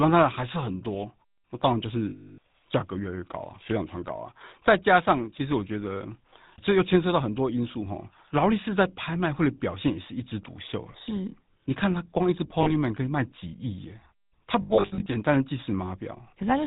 欢它的还是很多，那当然就是价格越来越高，水涨船高啊。再加上，其实我觉得这又牵涉到很多因素哈。劳力士在拍卖会的表现也是一枝独秀了。是，你看它光一只 Pony Man 可以卖几亿耶，它不过就个简单的计时码表，可是它就